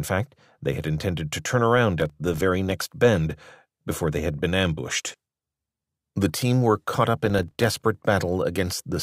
fact, they had intended to turn around at the very next bend before they had been ambushed. The team were caught up in a desperate battle against the